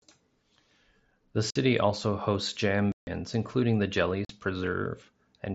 The city also hosts jam bands, including the Jellies, Preserve, and